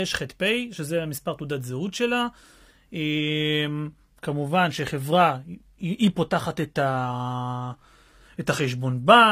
יש ח"פ, שזה המספר תעודת זהות שלה. אמ, כמובן שחברה, היא פותחת את, ה... את החשבון